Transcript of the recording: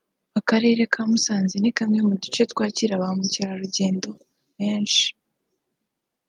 Akarere ka Musanze ni kamwe mu duce twakira ba mukerarugendo benshi